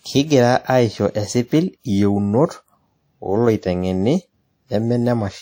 Kigira aisho esipil iyeunot oloiteng'eni neme nemashini.